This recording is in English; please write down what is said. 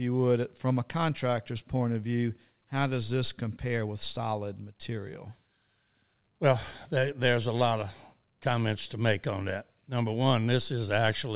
you would, from a contractor's point of view. How does this compare with solid material? Well, there's a lot of comments to make on that. Number one, this is actually